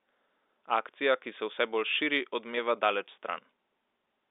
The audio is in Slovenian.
Akcija, ki se vse bolj širi, odmeva daleč stran.